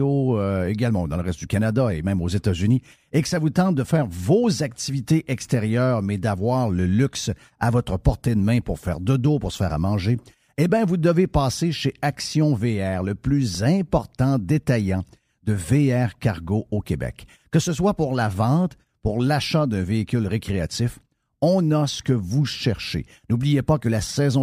euh, également, dans le reste du Canada et même aux États-Unis, et que ça vous tente de faire vos activités extérieures, mais d'avoir le luxe à votre portée de main pour faire dodo, pour se faire à manger, eh bien, vous devez passer chez Action VR, le plus important détaillant de VR cargo au Québec. Que ce soit pour la vente, pour l'achat d'un véhicule récréatif, on a ce que vous cherchez. N'oubliez pas que la saison